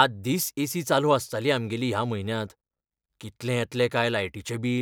रातदीस AC चालू आसताली आमगेली ह्या म्हयन्यांत. कितलें येतलें काय लायटीचें बील?